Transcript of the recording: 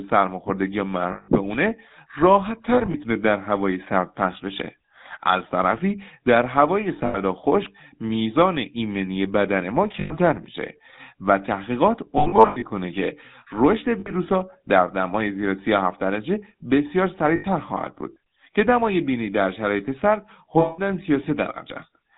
سرماخوردگی مربوط به اونه راحت تر میتونه در هوای سرد پخش بشه از طرفی در هوای سرد و خشک میزان ایمنی بدن ما کمتر میشه و تحقیقات عنوان میکنه که رشد ویروس ها در دمای زیر 37 درجه بسیار سریعتر خواهد بود که دمای بینی در شرایط سرد حدوداً 33 درجه است